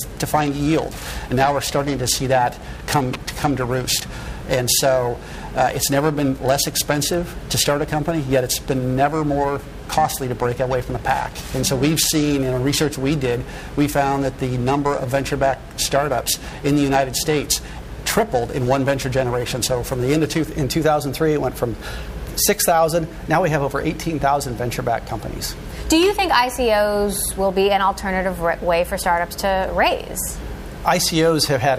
to find yield, and now we're starting to see that come to come to roost, and so uh, it's never been less expensive to start a company, yet it's been never more costly to break away from the pack. And so we've seen in a research we did, we found that the number of venture-backed startups in the United States tripled in one venture generation. So from the end of two, in 2003, it went from 6,000. Now we have over 18,000 venture-backed companies. Do you think ICOs will be an alternative way for startups to raise? ICOs have had